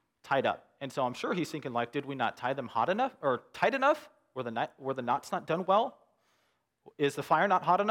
tied up. And so I'm sure he's thinking, like, did we not tie them hot enough or tight enough? Were the, were the knots not done well? Is the fire not hot